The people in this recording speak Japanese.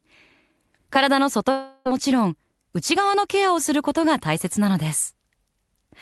体の外もちろん内側のケアをすることが大切なのです